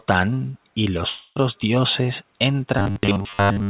Wotan y los otros dioses entran triunfalmente